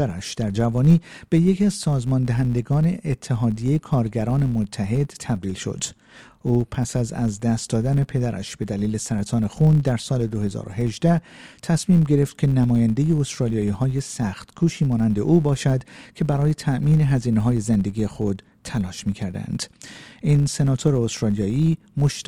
مادرش در جوانی به یکی از سازمان دهندگان اتحادیه کارگران متحد تبدیل شد. او پس از از دست دادن پدرش به دلیل سرطان خون در سال 2018 تصمیم گرفت که نماینده استرالیایی های سخت کوشی مانند او باشد که برای تأمین هزینه های زندگی خود تلاش می کردند. این سناتور استرالیایی مشتاق